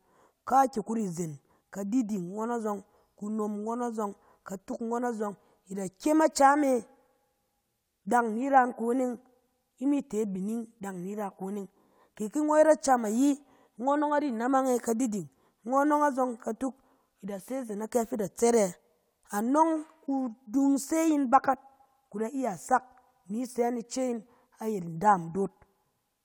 kaaki kuri zen, kadiding ngɔn azɔng, kunom ngɔn azɔng, katuk ngɔn azɔng, i da kyem acam e, dan ni i ra yin kuweneng, i mi te bining, dan ni i ra kuweneng kɛ ki ngɔn yet acam ayi, ngɔn ɔng ari namang e kadiding, ngɔn ɔng azɔng katuk, i da sɛ izen a kyɛ fi i da tsɛt e, anɔng ku dun se yin bakat, ku da iya sak ni sɛ yin ice yin ayɛt ndaam doot.